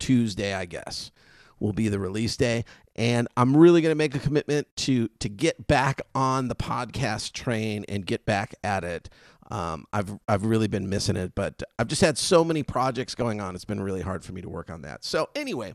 Tuesday, I guess, will be the release day and I'm really going to make a commitment to to get back on the podcast train and get back at it. Um, I've I've really been missing it, but I've just had so many projects going on. It's been really hard for me to work on that. So anyway,